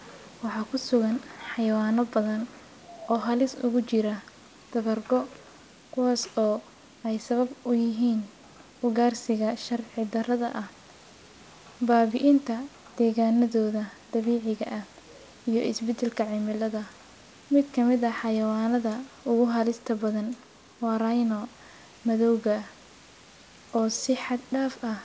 waxaa ku sugan xayawano badan oo halis ugu jira tawar go tas oo sawab uyihin ugarsiga sharci daradha ah babiinta deganadhoda iyo iabadalka cimilada, miid ka miid ah xayawanadha ugu halista badan waa rhino oo si xagdaaf ah